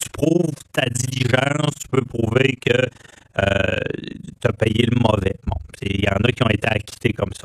tu prouves ta diligence, tu peux prouver que euh, tu as payé le mauvais. Bon, il y en a qui ont été acquittés comme ça.